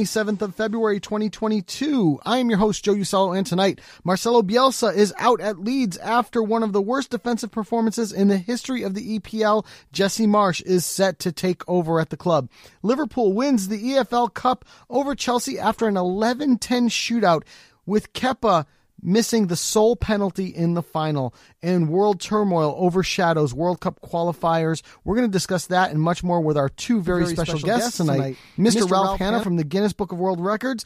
27th of February, 2022. I am your host Joe Usalo, and tonight Marcelo Bielsa is out at Leeds after one of the worst defensive performances in the history of the EPL. Jesse Marsch is set to take over at the club. Liverpool wins the EFL Cup over Chelsea after an 11-10 shootout with Kepa missing the sole penalty in the final, and world turmoil overshadows World Cup qualifiers. We're going to discuss that and much more with our two very special guests tonight Mr. Ralph Hannah from the Guinness Book of World Records